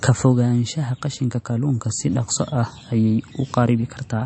Ka fogaanshaha qashinka kalluunka si dhakhso ah ayey u kharribi kartaa.